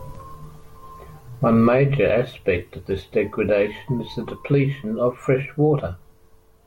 One major aspect of this degradation is the depletion of fresh water.